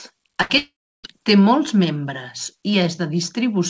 Aquest té molts membres i és de distribució